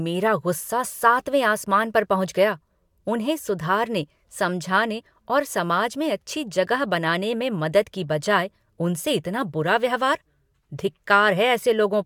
मेरा गुस्सा सातवें आसमान पर पहुँच गया। उन्हें सुधारने, समझाने और समाज में अच्छी जगह बनाने में मदद की बजाय उनसे इतना बुरा व्यवहार, धिक्कार है ऐसे लोगों